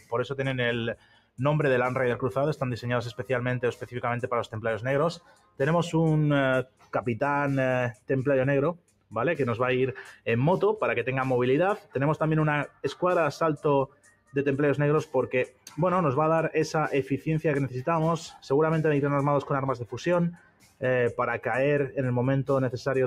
por eso tienen el nombre de Land Raider cruzado, están diseñados especialmente o específicamente para los templarios negros. Tenemos un eh, capitán eh, templario negro, ¿vale? Que nos va a ir en moto para que tenga movilidad. Tenemos también una escuadra de asalto de templarios negros porque, bueno, nos va a dar esa eficiencia que necesitamos. Seguramente irán armados con armas de fusión eh, para caer en el momento necesario